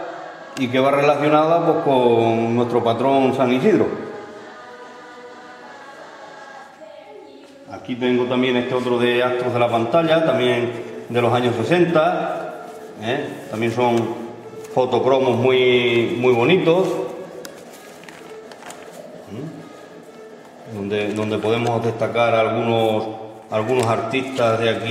y que va relacionada pues, con nuestro patrón San Isidro. Aquí tengo también este otro de Astros de la Pantalla, también de los años 60. ¿eh? También son fotocromos muy, muy bonitos. ¿Mm? Donde, podemos destacar algunos, algunos artistas de aquí